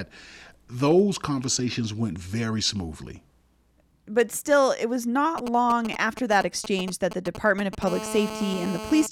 those conversations went very smoothly. But still, it was not long after that exchange that the Department of Public Safety and the police